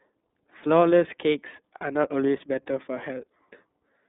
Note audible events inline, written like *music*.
flourless cakes are not always better for health *unintelligible*